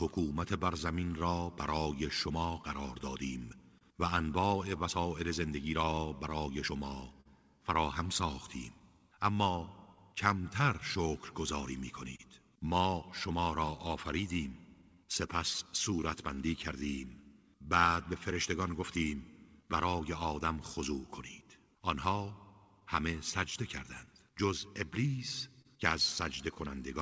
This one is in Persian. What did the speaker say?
حکومت بر زمین را برای شما قرار دادیم و انواع وسایل زندگی را برای شما فراهم ساختیم اما کمتر شکر گذاری می کنید ما شما را آفریدیم سپس صورت بندی کردیم بعد به فرشتگان گفتیم برای آدم خضوع کنید آنها همه سجده کردند جز ابلیس که از سجده کنندگان